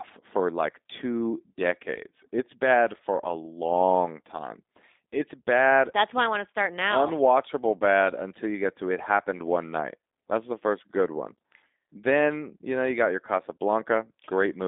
for like two decades. It's bad for a long time. It's bad. That's why I want to start now. Unwatchable bad until you get to It Happened One Night. That's the first good one. Then, you know, you got your Casablanca, great